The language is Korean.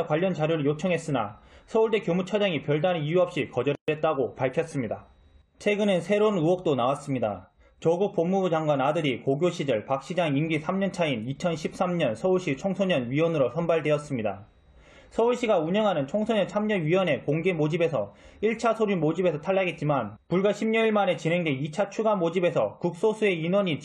관련 자료를 요청했으나 서울대 교무처장이 별다른 이유 없이 거절했다고 밝혔습니다. 최근엔 새로운 의혹도 나왔습니다. 조국 법무부 장관 아들이 고교 시절 박 시장 임기 3년 차인 2013년 서울시 청소년 위원으로 선발되었습니다. 서울시가 운영하는 청소년 참여위원회 공개 모집에서 1차 소류 모집에서 탈락했지만 불과 10여일 만에 진행된 2차 추가 모집에서 국소수의 인원이